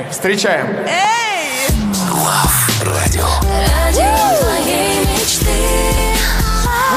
Встречаем. Лав Радио.